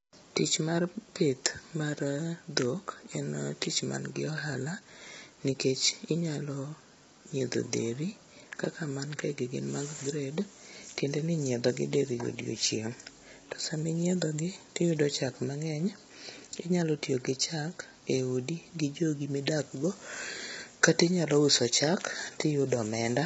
Tich mar pith mar dhok en tich mangi ohala nikech inyalo nyiedho dheri kaka mankae gi gin mag gred tiende ni inyiedhogi diriyo e odiechieng'. To sami inyiedhogi yiyudo chak mang'eny. Inyalo tiyo gi chak e odi gi jogi midakgo kata inyalo uso chak tiyudo omenda